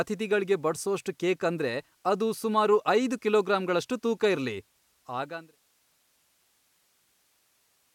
ಅತಿಥಿಗಳ್ಗೆ ಬಡ್ಸೋಷ್ಟು ಕೇಕ್ ಅಂದ್ರೆ ಅದು ಸುಮಾರು ಐದ್ ಕಿಲೋಗ್ರಾಂಗಳಷ್ಟು ತೂಕ ಇರ್ಲಿ. ಆಗಾಂದ್ರೆ ಪ್ರತಿಯೊಬ್ರಿಗೂ ರುಚಿ ಸವಿಯೋಕೆ ದೊಡ್ಡ್